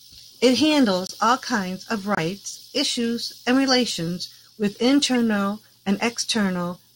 It handles all kinds of rights issues and relations with internal and external